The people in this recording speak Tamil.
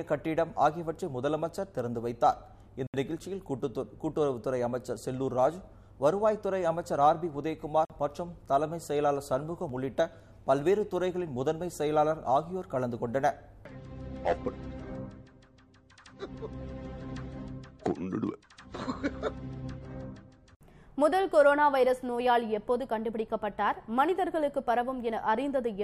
கட்டிடம் ஆகியவற்றை முதலமைச்சர் திறந்து வைத்தார் இந்த நிகழ்ச்சியில் கூட்டுத்து கூட்டுறவுத்துறை அமைச்சர் செல்லூர் ராஜ் வருவாய்த்துறை அமைச்சர் ஆர் பி உதயகுமார் மற்றும் தலைமை செயலாளர் சண்முகம் உள்ளிட்ட பல்வேறு துறைகளின் முதன்மை செயலாளர் ஆகியோர் கலந்து கொண்டனர் முதல் கொரோனா வைரஸ் நோயால் எப்போது கண்டுபிடிக்கப்பட்டார் மனிதர்களுக்கு பரவும் என அறிந்தது